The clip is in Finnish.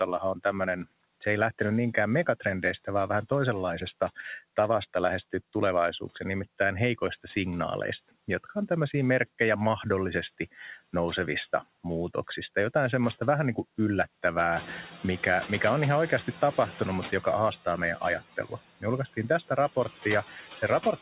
on tämmöinen, se ei lähtenyt niinkään megatrendeistä, vaan vähän toisenlaisesta tavasta lähestyä tulevaisuuksia, nimittäin heikoista signaaleista, jotka on tämmöisiä merkkejä mahdollisesti nousevista muutoksista. Jotain semmoista vähän niin kuin yllättävää, mikä, mikä on ihan oikeasti tapahtunut, mutta joka haastaa meidän ajattelua. Julkaistiin tästä raporttia. Sen raportin